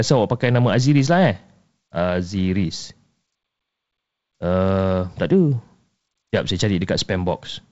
rasa awak pakai nama Aziris lah eh Aziris uh, tak ada kejap saya cari dekat spam box